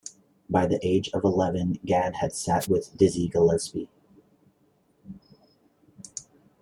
By the age of eleven Gadd had sat in with Dizzy Gillespie.